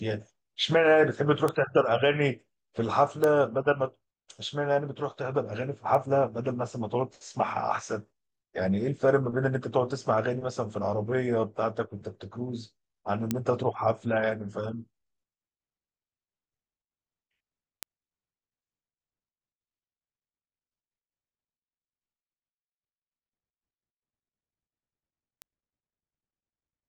فيها اشمعنى يعني بتحب تروح تحضر اغاني في الحفله بدل ما اشمعنى يعني بتروح تحضر اغاني في الحفله بدل مثلا ما تقعد تسمعها احسن يعني ايه الفرق ما بين ان انت تقعد تسمع اغاني مثلا في العربيه بتاعتك وانت بتكروز عن ان انت تروح حفله يعني فاهم